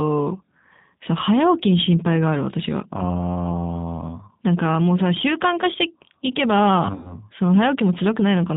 ど、その早起きに心配がある私は。あなんかもうさ、習慣化していけば、うその早起きも辛くないのか